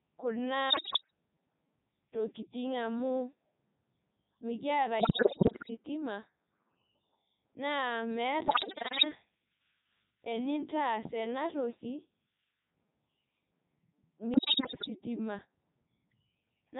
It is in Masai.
kuna tokitin amu mikiata yiok ositima naa meeta naa enintaas enatoki miata ositima ,